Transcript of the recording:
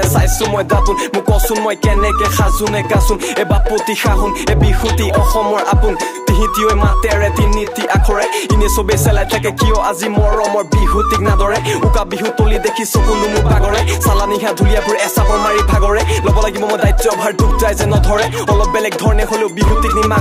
চাইছো মই দাপোন মোক কচোন মই কেনেকে সাজোনে কাচোন এবাৰ প্ৰতিশাসন এ বিষুটি অসমৰ আপোন তিহঁতিয়ে মাতেৰে তিনিটি আখৰে ইনে চবে চেলাই থাকে কিয় আজি মৰমৰ বিহু তিক নাদৰে উকা বিহু তলি দেখি চকু নুমু ভাগৰে চালানিহা ঢুলীয়াবোৰ এচাপৰ মাৰি ভাগৰে ল'ব লাগিব মই দায়িত্ব ভাৰ দুখ যায় যে নধৰে অলপ বেলেগ ধৰণে হ'লেও বিহু তিক